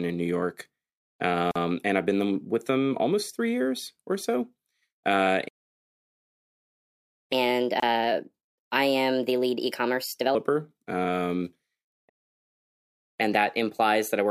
in New York. Um, and I've been them, with them almost three years or so. Uh, and uh, I am the lead e commerce developer. Um, and that implies that I